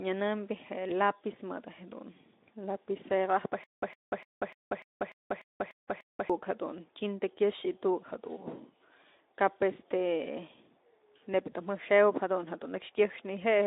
nyënëmbyë je'e lapiz mëdë jedun lapicero ajpë tu'uk jedun tintë kyëx y tu'uk jedun kap este neyb jedun jajxëwëb jadun jedun nëkx kyëxnë y je'e